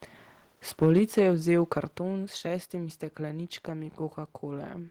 S police je vzel karton s šestimi stekleničkami kokakole.